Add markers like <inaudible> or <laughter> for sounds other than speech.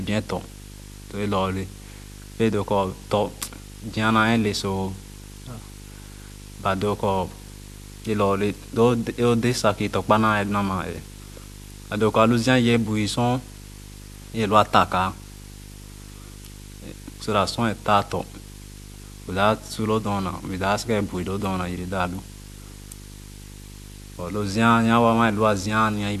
buen tɔ̃ ye lorle bee doo kor <hesitation> tɔ̃ hc’ss zia naa ale so a doo kor ye lorle loo odɛ sa kii tɔ̃ kpa naa wɛɛ lu na maa eeh a doo kor a lu zia i wɛɛ bui sor ee lua ta kae so that sor a taa tɔ̃ o dap su wo dorna o dap sen thèn bui loo dorna yere daa lu but lu zia a nya wo ama alua zia a nua yebe